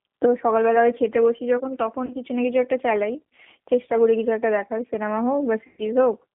তো সকালবেলা ওই খেতে বসি যখন তখন কিছু না কিছু একটা চালাই চেষ্টা করি কিছু একটা দেখার সিনেমা হোক বা সিরিজ হোক